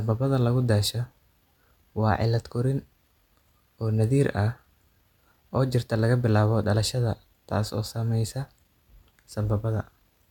sambabada lagu dhasho waa cillad korriin oo naadir ah oo jirta laga bilaabo dhalashada taas oo saamaysa sambabada.